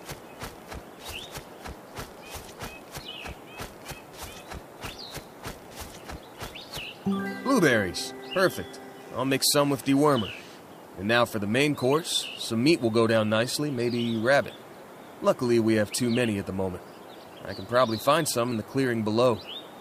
Blueberries. Perfect. I'll mix some with dewormer. And now for the main course, some meat will go down nicely, maybe rabbit. Luckily, we have too many at the moment. I can probably find some in the clearing below.